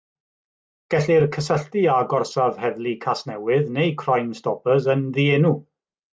Gellir cysylltu â gorsaf heddlu Casnewydd neu Crimestoppers yn ddienw.